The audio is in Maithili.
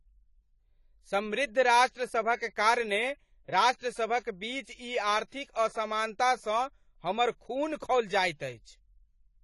समृद्ध राष्ट्रसभक कारणे राष्ट्रसभक बीच ई आर्थिक असमानतासँ हमर खून खौलि जाइत अछि।